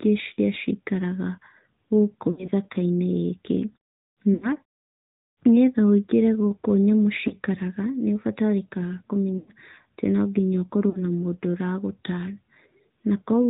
cikaraga gũkũ gĩthaka-inĩ gĩkĩ. nĩgetha wĩingĩre gũkũ nyamũ cikaraga, nĩ ũbatarĩkaga kũmenya atĩ no nginya ũkorwo na mũndũ ũragũtara. Na, kuoguo